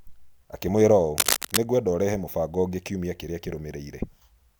Akĩmwĩra ũũ: "Nĩ ngwenda ũrehe mũbango ũngĩ kiumia kĩrĩa kĩrũmĩrĩire".